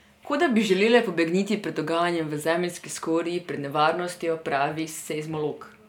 Kot da bi želele pobegniti pred dogajanjem v zemeljski skorji, pred nevarnostjo, pravi seizmolog.